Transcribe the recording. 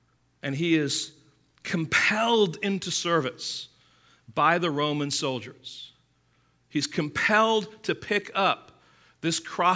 And he is compelled into service by the Roman soldiers. He's compelled to pick up this